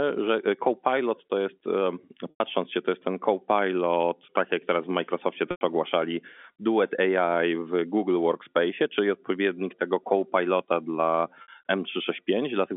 że y, Copilot to jest, y, patrząc się, to jest ten Copilot, tak jak teraz w Microsoftie też ogłaszali, duet AI w Google Workspace, czyli odpowiednik tego Copilota dla M365 dla tych